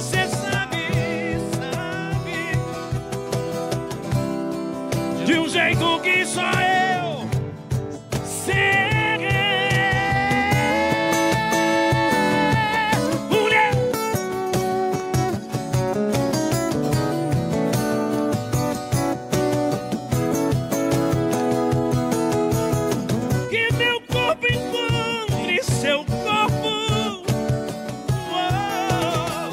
você sabe, sabe. De um jeito que só eu